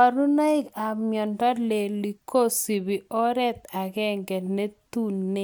Kabarunoik ap miondoo leli kosupii oret agenge neetunee